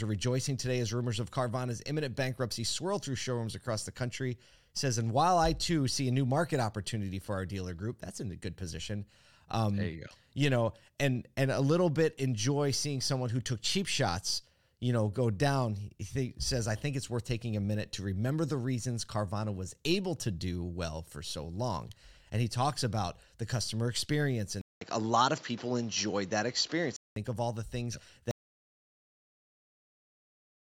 are rejoicing today as rumors of Carvana's imminent bankruptcy swirl through showrooms across the country. Says, and while I too see a new market opportunity for our dealer group, that's in a good position. Um, there you go. You know, and and a little bit enjoy seeing someone who took cheap shots you know, go down, he th- says, I think it's worth taking a minute to remember the reasons Carvana was able to do well for so long. And he talks about the customer experience and like a lot of people enjoyed that experience and think of all the things that